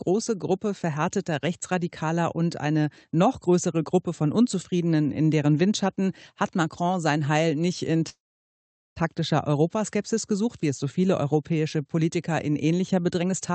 große Gruppe verhärteter Rechtsradikaler und eine noch größere Gruppe von Unzufriedenen in deren Windschatten hat Macron sein Heil nicht in taktischer Europaskepsis gesucht, wie es so viele europäische Politiker in ähnlicher Bedrängnis